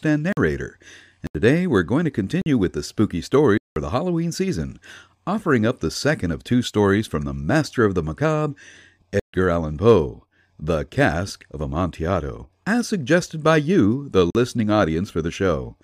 and narrator, and today we're going to continue with the spooky stories for the Halloween season, offering up the second of two stories from the master of the macabre, Edgar Allan Poe, The Cask of Amontillado, as suggested by you, the listening audience for the show.